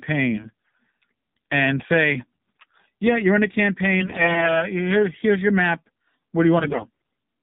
campaign and say, yeah, you're in a campaign. Uh, here, here's your map. Where do you want to go?